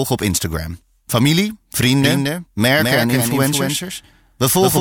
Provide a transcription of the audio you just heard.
op Instagram. Familie, vrienden, merken en influencers. We volgen